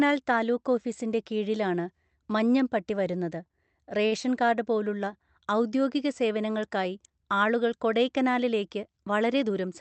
താലൂക്ക് ഓഫീസിന്റെ കീഴിലാണ് മഞ്ഞംപട്ടി വരുന്നത്, റേഷൻ കാർഡ് പോലുള്ള ഔദ്യോഗിക സേവനങ്ങൾക്കായി ആളുകൾ കൊടൈക്കനാലിലേക്ക് വളരെ ദൂരം